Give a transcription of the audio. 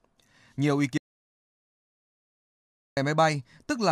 Nhiều ý kiến vé máy bay, tức là